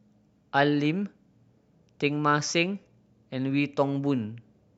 Al Lim Teng Mah Seng and Wee Toon Boon